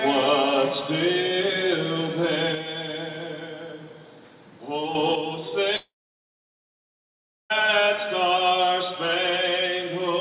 was still.